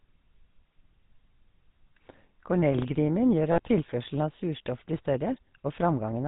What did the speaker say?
Cornell-grimen gjør at tilførselen av surstoff blir større og framgangen